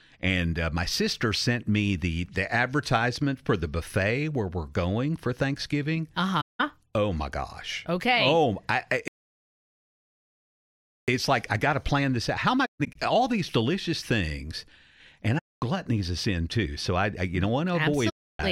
and uh, my sister sent me the the advertisement for the buffet where we're going for Thanksgiving. Uh huh. Oh my gosh. Okay. Oh, I, it's like I got to plan this out. How am I going to all these delicious things? And gluttony is a sin too, so I, I you know want to avoid Absolutely.